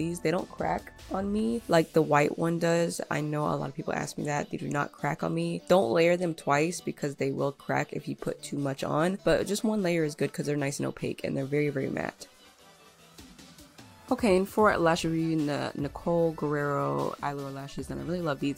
these. They don't crack on me like the white one does. I know a lot of people ask me that. They do not crack on me. Don't layer them twice because they will crack if you put too much on, but just one layer is good because they're nice and opaque and they're very, very matte. Okay, and for lash review, the Nicole Guerriero eyelash lashes, and I really love these.